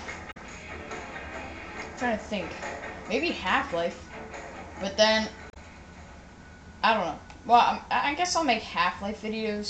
I'm trying to think. Maybe Half-Life. But then, I don't know. Well, I'm, um, i guess I'll make Half-Life videos.